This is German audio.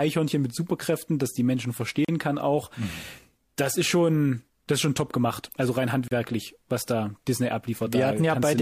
Eichhörnchen mit Superkräften, das die Menschen verstehen kann auch. Mhm. Das ist schon, das ist schon top gemacht. Also rein handwerklich, was da Disney abliefert. Wir da hatten ja bei